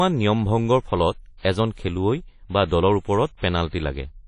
নিয়মভঙ্গৰ ফলত এজন খেলুৱৈ বা দলৰ ওপৰত পেনাল্টি লাগে।